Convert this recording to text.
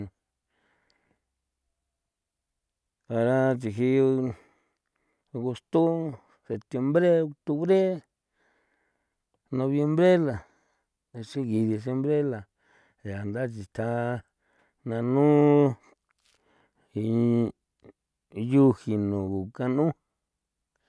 ara tsi jiun agosto, septiembre, octubre, noviembre la xigi diciembre la ya ndaditja nanu yu jino go kanu